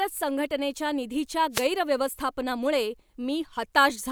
संघटनेच्या निधीच्या गैरव्यवस्थापनामुळे मी हताश